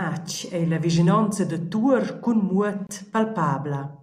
ei la vischinonza da Tuor cun Muoth palpabla.